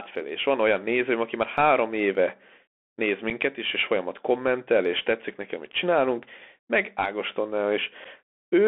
átfedés, van olyan nézőm, aki már három éve néz minket is, és folyamat kommentel, és tetszik nekem amit csinálunk, meg Ágostonnál is.